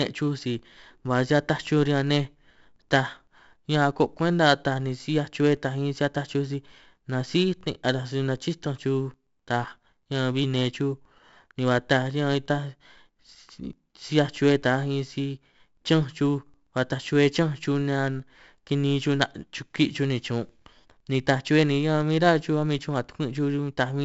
chuj si ba si ataj chuj riñan nej, taj ñan ako' kwenta taaj ni si 'hiaj chubbe taaj bin si ataj chuj si nasij ni' ataj chuj, nachín sna'anj chuj taaj ñan bin nne chuj, ni ba taaj riñan taj sij si 'hiaj chubbe taaj bin si chi'ñanj chuj, ba taaj chubbe chi'ñanj chuj ñan kini'in chuj 'na' chuki' chuj, ni chun' ni taaj chubbe ni ñan bin chuba chuj a'min chuj nga tukwi' chuj, run' taaj